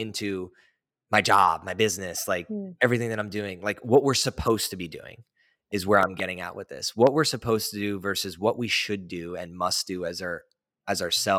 into my job, my business, like mm. everything that I'm doing, like what we're supposed to be doing is where I'm getting at with this. What we're supposed to do versus what we should do and must do as our as ourselves